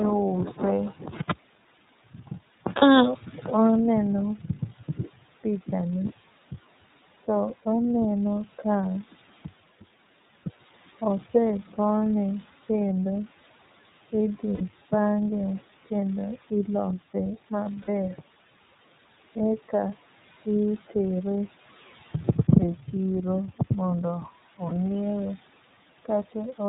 iuse. Ka waneno pichani to waneno ka osepone kendo idhi pange kendo ilose maber eka itere e chiro mondo ong'iewe kata